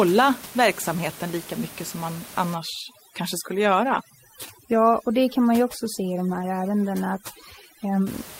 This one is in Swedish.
kolla verksamheten lika mycket som man annars kanske skulle göra. Ja, och det kan man ju också se i de här ärendena att eh,